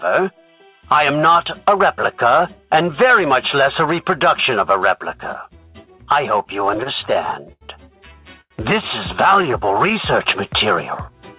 I am not a replica, and very much less a reproduction of a replica. I hope you understand. This is valuable research material.